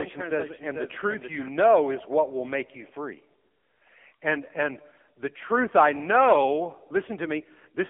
translation says, and the truth you know is what will make you free. And, and the truth I know, listen to me, this